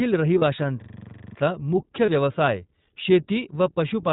रहिवाशांचा मुख्य व्यवसाय शेती व पशुपालन